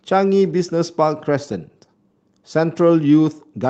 Changi Business Park Crescent Central Youth